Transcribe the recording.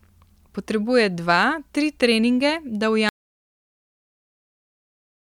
Potrebuje dva, tri treninge, da ujame